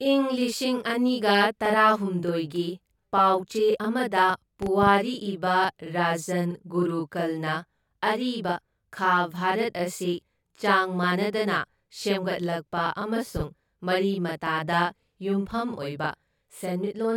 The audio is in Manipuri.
ꯢꯪ ꯂꯤꯁꯤꯡ ꯑꯅꯤꯒ ꯇꯔꯥꯍꯨꯝꯗꯣꯢꯒꯤ ꯄꯥꯎ ꯆꯦ ꯑꯃꯗ ꯄꯨꯋꯥꯔꯤ ꯏꯕ ꯔꯖꯟ ꯒꯨꯔꯨꯀꯜꯅ ꯑꯔꯤꯕ ꯈꯥ ꯚꯥꯔꯠ ꯑꯁꯤ ꯆꯥꯡ ꯃꯥꯅꯗꯅ ꯁꯦꯝꯒꯠꯂꯛꯄ ꯑꯃꯁꯨꯡ ꯃꯔꯤ ꯃꯇꯥꯗ ꯌꯨꯝꯐꯝ ꯑꯣꯏꯕ ꯁꯦꯟꯃꯤꯠꯂꯣꯟꯁꯤꯡ